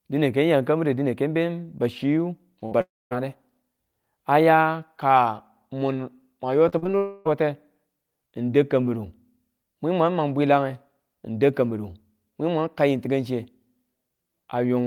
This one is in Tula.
dine ke yang kambire dine ke beng bau chi mun badu made a ya ka mun mwan yotibu nir yikote n dau kambiru mwi ma mwan bwilange, n dau kambiru mwin mwan kayi tikanchiyne a yung